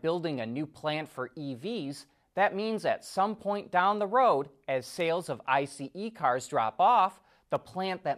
building a new plant for EVs, that means at some point down the road, as sales of ICE cars drop off, the plant that